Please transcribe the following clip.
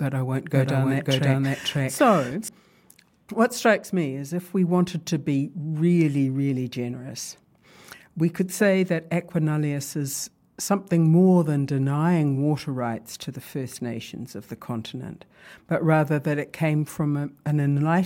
but I won't go down that track. So, what strikes me is if we wanted to be really, really generous, we could say that Aqua Nullius is something more than denying water rights to the First Nations of the continent, but rather that it came from a, an enlightened